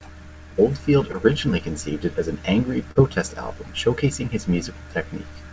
Oldfield originally conceived it as an "angry, protest album", showcasing his musical technique.